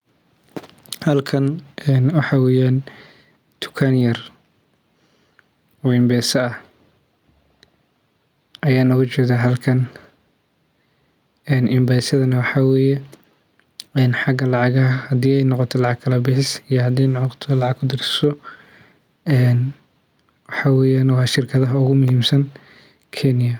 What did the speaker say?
Halkan wuxu yahy dukaan yar oo mpesa ah ayaan ogajedhaa halkan mpse sadhana waxaa weye xaga lacagaha hadii noqoto lacag kabixis ama kudirso. Waxaa weye shirkadhaha ugumuhimsan Kenya.